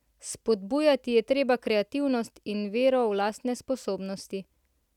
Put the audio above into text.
Spodbujati je treba kreativnost in vero v lastne sposobnosti.